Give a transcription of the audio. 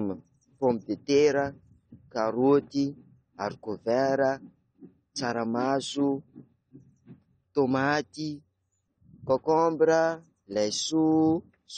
pomme de tera, karaoty, haricot vert, tsaramaso, tomaty, concombre, laisoa,